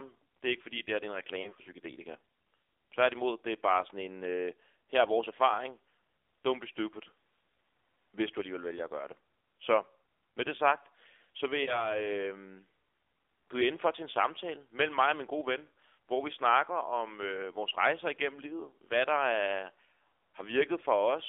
Det er ikke fordi, det er en reklame for psykedelika. Tværtimod, det er bare sådan en, øh, her er vores erfaring, don't be stupid, hvis du alligevel vælger at gøre det. Så med det sagt, så vil øh, byde for til en samtale mellem mig og min gode ven, hvor vi snakker om øh, vores rejser igennem livet, hvad der er, har virket for os,